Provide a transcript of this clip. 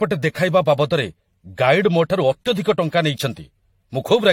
ଦେଖାଇବା ବାବଦରେ ଗାଇଡ୍ ମୋ'ଠାରୁ ଅତ୍ୟଧିକ ଟଙ୍କା ନେଇଛନ୍ତି, ମୁଁ ଖୁବ୍